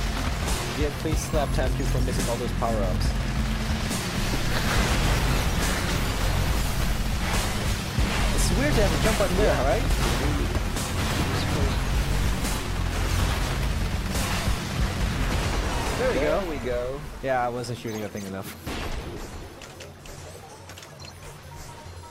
please slap time you for missing all those power-ups. It's weird to have a jump button there, right? There we there go. we go. Yeah, I wasn't shooting a thing enough.